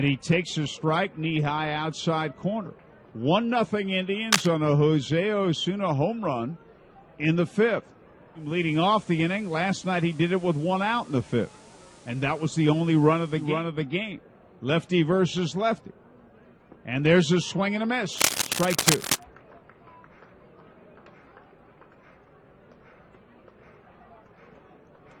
he takes a strike knee high outside corner. 1 nothing Indians on a Jose Osuna home run in the fifth. It came leading off the inning. Last night he did it with one out in the fifth. And that was the only run of the game. Lefty versus lefty. And there's a swing and a miss. Strike two.